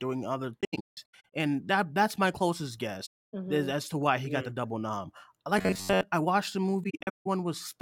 doing other things and that that's my closest guess mm-hmm. as to why he got the double nom like i said i watched the movie everyone was